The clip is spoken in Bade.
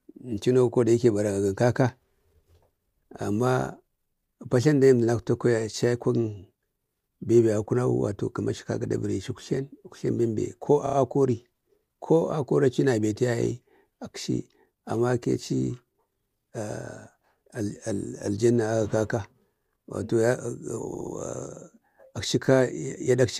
əmchuno koda yake baragan kaka, amma patlam dai əmdən akwita kwaya achi aikonm bewbe a kunau, kaka dabari chi uktlen ben ko akori, ko achi nabeti yaye akchi a makechi alkjanna aga kaka. Wato akchi ka